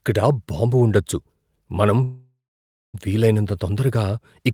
ఇక్కడ బాంబు ఉండొచ్చు, మనం వీలైనంత తొందరగా